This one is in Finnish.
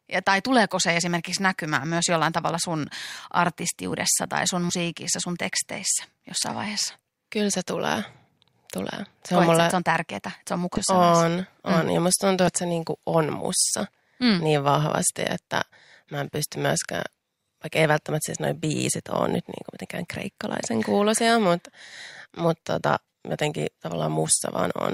ja, tai tuleeko se esimerkiksi näkymään myös jollain tavalla sun artistiudessa tai sun musiikissa, sun teksteissä jossain vaiheessa? Kyllä se tulee. Tulee. Se on, mulle... se on tärkeää, että se on mukana jossain on, vaiheessa. On, on. Mm. Ja musta tuntuu, että se niinku on mussa mm. niin vahvasti, että mä en pysty myöskään vaikka ei välttämättä siis noin biisit ole nyt niin mitenkään kreikkalaisen kuulosia, mutta, mutta tota, jotenkin tavallaan mussa vaan on